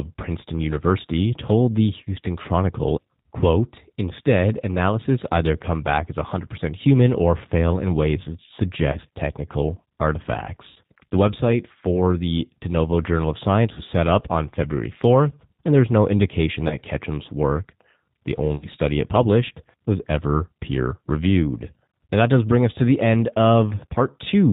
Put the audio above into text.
of Princeton University told the Houston Chronicle Quote, instead, analysis either come back as 100% human or fail in ways that suggest technical artifacts. The website for the De Novo Journal of Science set up on February 4th, and there's no indication that Ketchum's work, the only study it published, was ever peer reviewed. Now, that does bring us to the end of part two